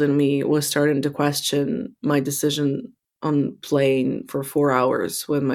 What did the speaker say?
in me was starting to question my decision on playing for four hours with my